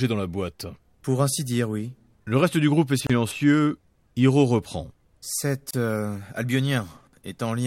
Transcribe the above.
dans la boîte. Pour ainsi dire, oui. Le reste du groupe est silencieux, Hiro reprend. Cet euh, albionien est en lien